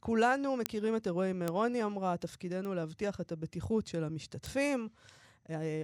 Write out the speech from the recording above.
כולנו מכירים את אירועי מירון, היא אמרה, תפקידנו להבטיח את הבטיחות של המשתתפים. אה,